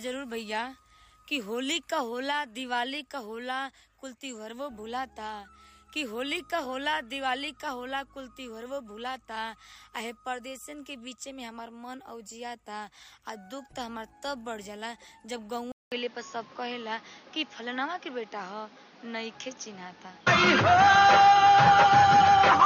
जरूर भैया कि होली का होला दिवाली का होला कुल त्योहर वो भूला था कि होली का होला दिवाली का होला कुल त्योहर वो भूला था अहे परदेशन के बीच में हमार मन औजिया था आ दुख तो हमार तब बढ़ जाला जब गाँव गईले पर सब कहेला कि फलनावा के बेटा हो खे चिन्हा था